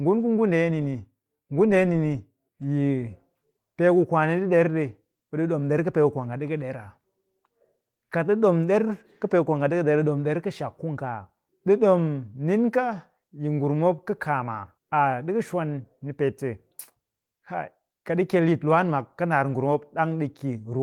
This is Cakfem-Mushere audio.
Ngun ku ngu ndeeni ni, ngu ndeeni ni yi pee ku kwaani ɗi ɗer ɗi, ɓe ɗi ɗom. ɗer kɨpee ku kwaanga ɗika ɗer aa? Kat ɗi ɗom ɗer kɨpee ku kwaanga ɗika ɗer, ɗi ɗom ɗer kɨshak ku kwaanga aa? Ɗi ɗom nin ka yi ngurum mop kɨ kaam aa? Aa ɗika shwan nipee te kai, ka ɗi kyeel yitlwaan mak kɨnaar ngurum mop ɗang ɗi ki ru